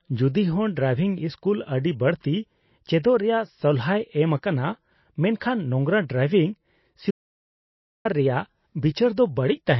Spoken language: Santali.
ᱡᱩᱫᱤᱦᱚᱸ ᱰᱨᱟᱭᱵᱷᱤᱝ ᱥᱠᱩᱞ ᱟᱹᱰᱤ ᱵᱟᱹᱲᱛᱤ ᱪᱮᱪᱚᱜ ᱨᱮᱭᱟᱜ ᱥᱚᱞᱦᱟᱣ ᱮᱢ ᱟᱠᱟᱱᱟ, ᱢᱮᱱᱠᱷᱟᱱ ᱱᱚᱝᱨᱟ ᱰᱨᱤᱵᱷᱤᱝ ᱨᱮᱭᱟᱜ ᱵᱤᱪᱟᱹᱨ ᱫᱚ ᱵᱟᱹᱲᱤᱡ ᱛᱟᱦᱮᱸ